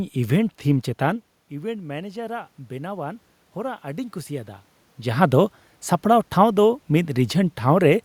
event theme ᱪᱮᱛᱟᱱ event ᱢᱮᱱᱮᱡᱟᱨᱟᱜ ᱵᱮᱱᱟᱣᱟᱱ ᱦᱚᱨᱟ ᱟᱹᱰᱤᱧ ᱠᱩᱥᱤᱭᱟᱫᱟ, ᱡᱟᱦᱟᱸᱭ ᱫᱚ ᱥᱟᱯᱲᱟᱣ ᱴᱷᱟᱶ ᱫᱚ ᱢᱤᱫ ᱨᱤᱡᱷᱟᱱ ᱴᱷᱟᱶ ᱨᱮᱭ